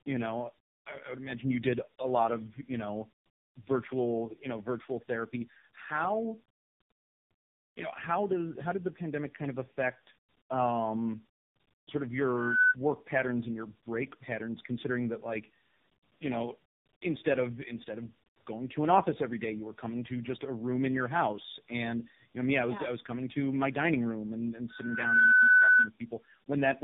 you know, I, I would imagine you did a lot of you know virtual you know virtual therapy how you know how does how did the pandemic kind of affect um sort of your work patterns and your break patterns considering that like you know instead of instead of going to an office every day you were coming to just a room in your house and you know me i was yeah. i was coming to my dining room and, and sitting down and, and talking with people when that